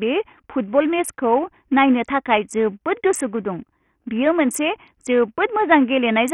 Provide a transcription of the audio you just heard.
बे फुटबल मेचखौ नायनो थाखाय जोबोद गोसो गुदुं! बेयो मोनसे जोबोद मोजां गेलेनाय